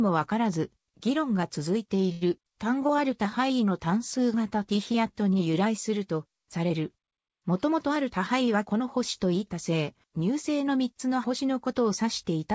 もわからず、議論が続いている単語アルタハイの単数型ティヒアットに由来するとされる。もともとアルタハイはこの星といた星、乳星の3つの星のことを指していた